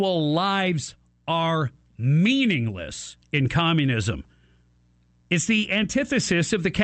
lives are meaningless in communism. It's the antithesis of the